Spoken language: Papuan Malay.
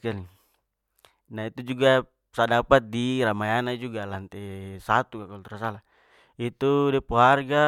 skali. Nah itu juga sa dapat di ramayana juga lantai satu ka kalo tra salah, itu de pu harga